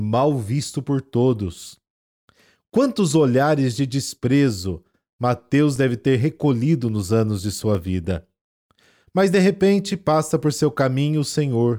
mal visto por todos. Quantos olhares de desprezo Mateus deve ter recolhido nos anos de sua vida. Mas de repente passa por seu caminho o Senhor,